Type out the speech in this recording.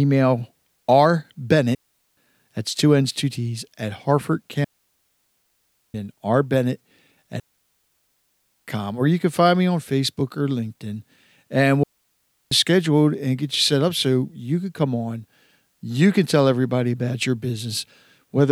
Email R Bennett, that's two N's, two T's, at harfordcountyliving.com. Again, R Bennett at Or you can find me on Facebook or LinkedIn. And we'll scheduled and get you set up so you could come on. You can tell everybody about your business, whether